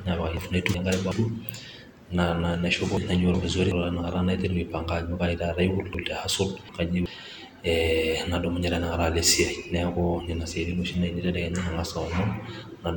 naa pikaki enkare bafu naitukuo, naishopo vizuri nainyototo inakata naiteru aipanga ajo kaji taata alo aihusol, nadumunye teinakata alo esiai, neaku nene siaitin ainei etedekenya .ang'as aomon